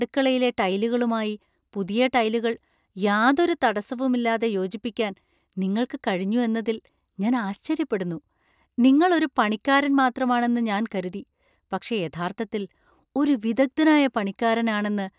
അടുക്കളയിലെ ടൈലുകളുമായി പുതിയ ടൈലുകൾ യാതൊരു തടസ്സവുമില്ലാതെ യോജിപ്പിക്കാൻ നിങ്ങൾക്ക് കഴിഞ്ഞു എന്നതിൽ ഞാൻ ആശ്ചര്യപ്പെടുന്നു. നിങ്ങൾ ഒരു പണിക്കാരൻ മാത്രമാണെന്ന് ഞാൻ കരുതി, പക്ഷേ യഥാർത്ഥത്തിൽ ഒരു വിദഗ്ധനായ പണിക്കാരനാണെന്ന്